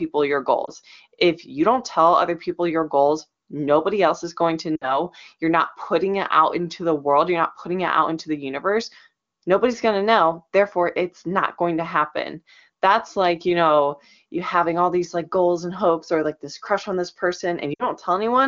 people your goals. If you don't tell other people your goals, Nobody else is going to know. You're not putting it out into the world. You're not putting it out into the universe. Nobody's going to know. Therefore, it's not going to happen. That's like, you know, you having all these like goals and hopes or like this crush on this person and don't tell anyone.